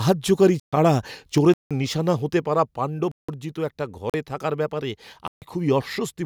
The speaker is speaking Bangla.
সাহায্যকারী ছাড়া চোরেদের নিশানা হতে পারা পাণ্ডববর্জিত একটা ঘরে থাকার ব্যাপারে খুবই অস্বস্তি